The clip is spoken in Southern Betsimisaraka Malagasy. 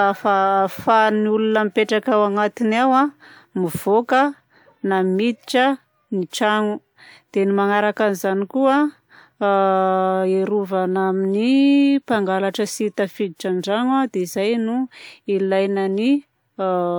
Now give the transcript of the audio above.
fa ahafahan'ny olona mipetraka ao agnatiny ao mivoaka na miditra ny tragno. Dia ny manaraka an'izany koa hiarovana amin'ny mpangalatra tsy ho tafiditra an-dragno a. Dia izay no ilaina ny a